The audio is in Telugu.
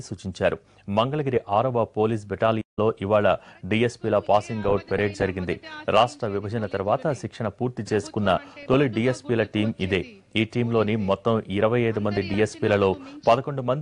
సూచించారు మంగళగిరి ఆరవ పోలీస్ బెటాలియన్లో ఇవాళ డీఎస్పీల పాసింగ్ అవుట్ పెరేడ్ జరిగింది రాష్ట్ర విభజన తర్వాత శిక్షణ పూర్తి చేసుకున్న తొలి డీఎస్పీల టీం ఇదే ఈ టీంలోని మొత్తం ఇరవై ఐదు మంది డిఎస్పీలలో పదకొండు మంది